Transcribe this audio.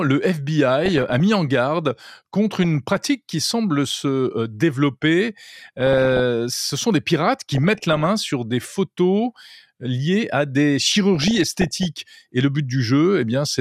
le FBI a mis en garde contre une pratique qui semble se euh, développer. Euh, ce sont des pirates qui mettent la main sur des photos liées à des chirurgies esthétiques. Et le but du jeu, eh bien, c'est